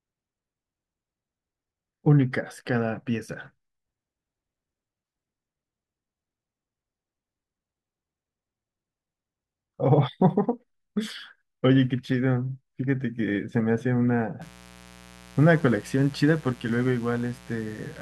Únicas cada pieza. Oh, oye, qué chido. Fíjate que se me hace una. Una colección chida porque luego igual este,